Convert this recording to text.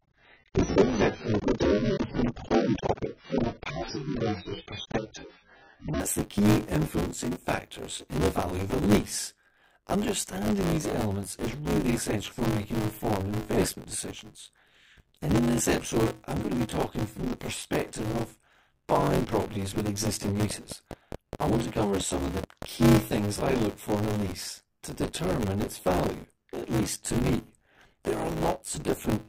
In today's episode, we're delving into an important topic from a passive investor's perspective, and that's the key influencing factors in the value of a lease. Understanding these elements is really essential for making informed investment decisions. And in this episode, I'm going to be talking from the perspective of buying properties with existing leases I want to cover some of the key things I look for in a lease to determine its value, at least to me. There are lots of different